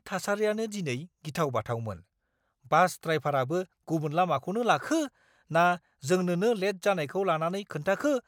थासारिआनो दिनै गिथाव-बाथावमोन। बास ड्रायभाराबो गुबुन लामाखौनो लाखो ना जोंनोनो लेट जानायखौ लानानै खोन्थाखो,